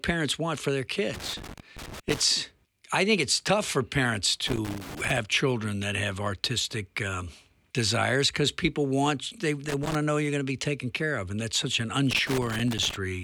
parents want for their kids it's I think it's tough for parents to have children that have artistic um, desires because people want they, they want to know you're going to be taken care of, and that's such an unsure industry